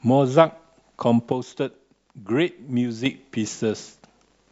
Mozart composed great music pieces